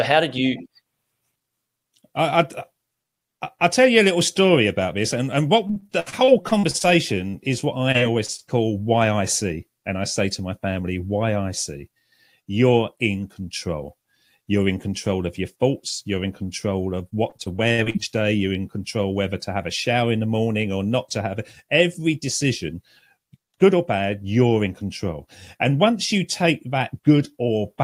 how did you? I, I I'll tell you a little story about this, and and what the whole conversation is what I always call why I see, and I say to my family, why I see, you're in control. You're in control of your thoughts. You're in control of what to wear each day. You're in control whether to have a shower in the morning or not to have it. Every decision good or bad, you're in control. And once you take that good or